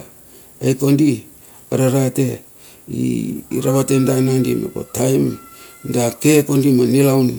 Ai kondi ararate i ravate da nangadi mep. ataem da ke kondi ma nilaun,